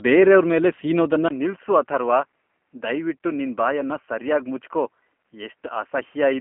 ಬೇರೆಯವ್ರ್ ಮೇಲೆ ಸೀನೋದನ್ನ ನಿಲ್ಸು ಅಥರ್ವ. ದಯ್ವಿಟ್ಟು ನಿನ್ ಬಾಯನ್ನ ಸರ್ಯಾಗ್ ಮುಚ್ಕೋ. ಎಷ್ಟ್ ಅಸಹ್ಯ